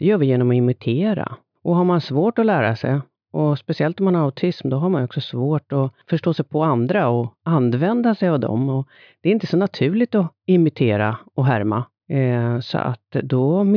det gör vi genom att imitera. Och har man svårt att lära sig, och speciellt om man har autism, då har man också svårt att förstå sig på andra och använda sig av dem. Och det är inte så naturligt att imitera och härma. Eh, så att då